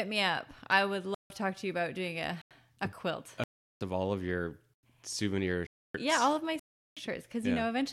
me up. I would love to talk to you about doing a a quilt. A of all of your souvenir shirts. Yeah, all of my shirts because yeah. you know eventually